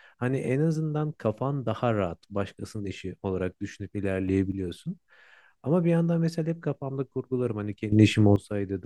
Hani en azından kafan daha rahat başkasının işi olarak düşünüp ilerleyebiliyorsun. Ama bir yandan mesela hep kafamda kurgularım hani kendi işim olsaydı